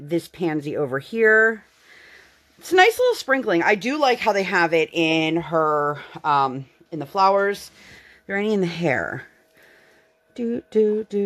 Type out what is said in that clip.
this pansy over here. It's a nice little sprinkling. I do like how they have it in her, um, in the flowers. Are there any in the hair? Do, do, do,